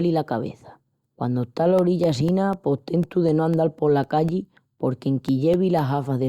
la cabeça. Quandu está la orilla assina pos tentu de no andal pola calli porque, enque llevi las gafas de